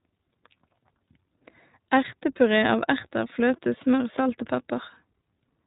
Ertepuré av erter, fløte, smør, salt og pepper.